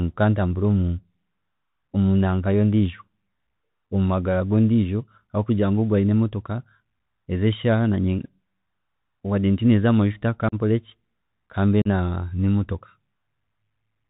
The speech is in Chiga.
ngu kantamburire omu- omu nanka yondeijo, omumagara gondeijo habwokugira ngu ogu ayine emotoka, ezi eshaaha nanye wade ntiine zamajuta kankore ki, kambe na nemotoka